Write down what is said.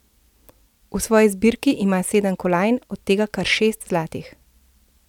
V svoji zbirki ima sedem kolajn, od tega kar šest zlatih.